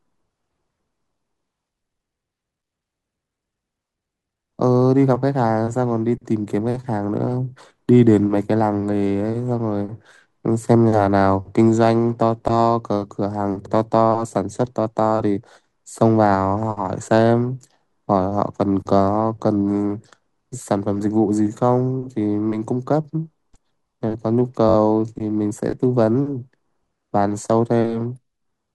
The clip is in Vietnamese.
ờ đi gặp khách hàng xong còn đi tìm kiếm khách hàng nữa đi đến mấy cái làng nghề ấy xong rồi xem nhà nào kinh doanh to to cửa cửa hàng to to sản xuất to to thì xông vào hỏi xem hỏi họ cần có cần sản phẩm dịch vụ gì không thì mình cung cấp Nếu có nhu cầu thì mình sẽ tư vấn Bán sâu thêm,